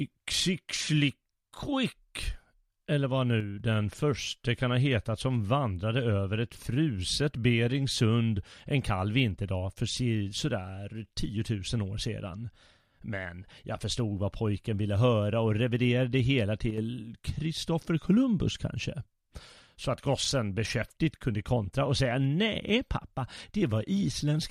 Xixliquick eller vad nu den första kan ha hetat som vandrade över ett fruset Beringsund en kall vinterdag för sådär 10 000 år sedan. Men jag förstod vad pojken ville höra och reviderade hela till Kristoffer Columbus kanske så att gossen beköttigt kunde kontra och säga nej pappa, det var isländska